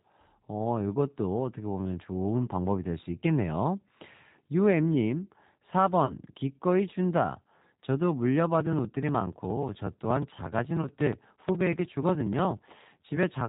어, 이것도 어떻게 보면 좋은 방법이 될 수 있겠네요. u m 님 4번, 기꺼이 준다. 저도 물려받은 옷들이 많고, 저 또한 작아진 옷들 후배에게 주거든요. 집에